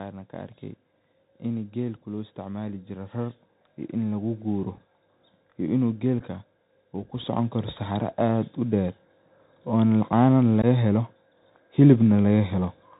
qarna ka arkay ini gelku loo isticmaali jire rar iyo ini lugu guuro iyo inu gelka u kusoconi karo saxara aad udheer ona caana na laga helo hilib na laga helo